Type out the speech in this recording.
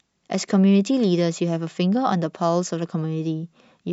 as community leaders you have a finger on the pulse of the community you